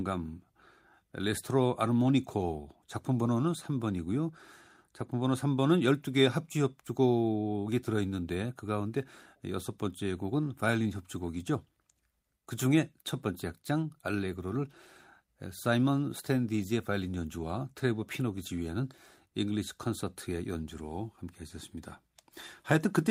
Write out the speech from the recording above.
영감 레스토로 아르모니코 작품 번호는 3번이고요. 작품 번호 3번은 12개의 합주 협주곡이 들어있는데 그 가운데 여섯 번째 곡은 바이올린 협주곡이죠. 그 중에 첫 번째 악장 알레그로를 사이먼 스탠디지의 바이올린 연주와 트레버 피노기 지휘하는 잉글리시 콘서트의 연주로 함께 하셨습니다. 하여튼 그때